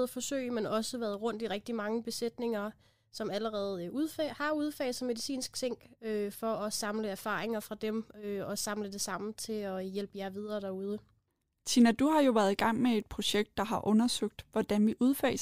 forsøg, men også været rundt i rigtig mange besætninger som allerede øh, udfag, har udfaset medicinsk zink, øh, for at samle erfaringer fra dem øh, og samle det sammen til at hjælpe jer videre derude. Tina, du har jo været i gang med et projekt, der har undersøgt, hvordan vi udfaser